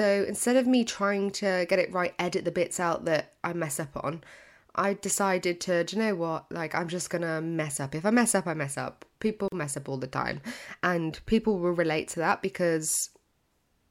So instead of me trying to get it right, edit the bits out that I mess up on, I decided to, you know what, like I'm just gonna mess up. If I mess up, I mess up. People mess up all the time. And people will relate to that because